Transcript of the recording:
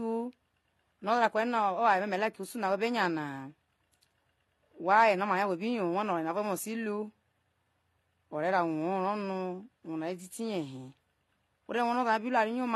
ore ta ke owhe no me like usu na no we be nya na na we aye na oma ye we bi yo ha we no oye na we mosi lu ore raha uwo oro no uwo na re ditiye he were rue no oza ra bi lu oware yoma